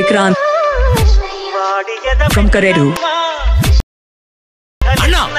Vikrant from Karedu. Anna